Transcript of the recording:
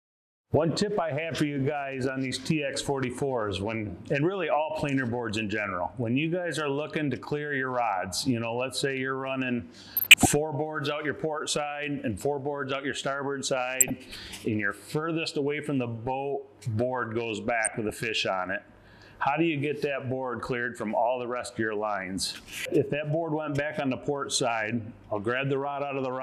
One tip I have for you guys on these TX44s when, and really all planer boards in general, when you guys are looking to clear your rods, you know, let's say you're running four boards out your port side and four boards out your starboard side, and you're furthest away from the boat board goes back with a fish on it. How do you get that board cleared from all the rest of your lines? If that board went back on the port side, I'll grab the rod out of the